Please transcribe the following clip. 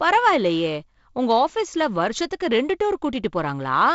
பரவாயில்லையே, உங்க ஆபீஸ்ல வருஷத்துக்கு ரெண்டு டூர் கூட்டிட்டு போறாங்களா!